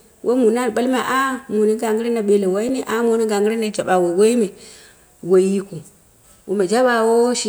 woi muni an balmai a ganggire na bee le waine, ganggire na jaɓe awo waine woi yik lu, woma jaɓe awo shi